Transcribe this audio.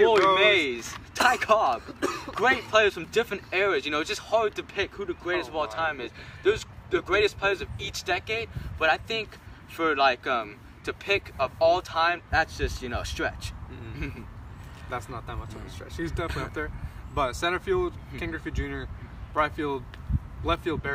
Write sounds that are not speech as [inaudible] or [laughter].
Rose. Mays, Ty Cobb. [coughs] great players from different eras. You know, it's just hard to pick who the greatest oh of all time God. is. There's the greatest players of each decade, but I think for like um, to pick of all time, that's just you know stretch. Mm-hmm. [laughs] that's not that much of a mm-hmm. stretch. He's definitely up there. [laughs] But center field, mm-hmm. Ken Griffey Jr., right field, left field, Barry